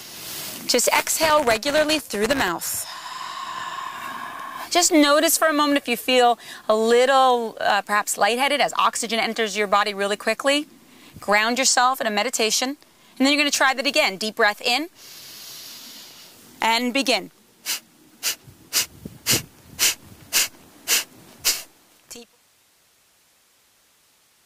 Just exhale regularly through the mouth. Just notice for a moment if you feel a little uh, perhaps lightheaded as oxygen enters your body really quickly. Ground yourself in a meditation. And then you're going to try that again. Deep breath in and begin. Deep breath in.